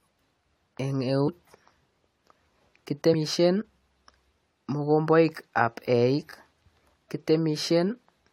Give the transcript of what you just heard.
eng eut, kitemisien mokomboik ab eiik, kitemisien